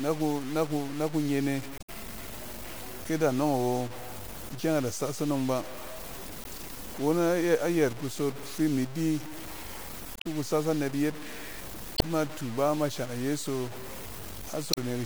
naku-naku-nye ne. Ke da anↄng ba. Won ayɛt kusot fi mi di fi ku sas anet yet anet